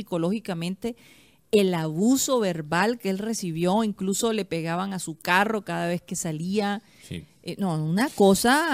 psicológicamente el abuso verbal que él recibió? Incluso le pegaban a su carro cada vez que salía. Eh, no, una cosa